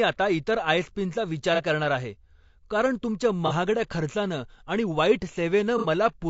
आता इतर आय.एस.पीं.चा विचार करणार आहे, कारण तुमच्या महागड्या खर्चानं आणि वाईट सेवेनं मला